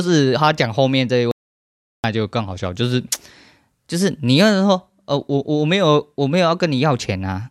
是他讲后面这一位那就更好笑，就是就是你要是说，呃，我我没有我没有要跟你要钱啊，